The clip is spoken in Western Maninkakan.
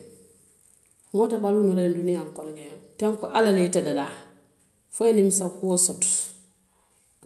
Moo te baluu noo ñiŋ duniyaa kono jaŋ. Tanko ala le ye ite daa fo i ye nimisa kuo soto, a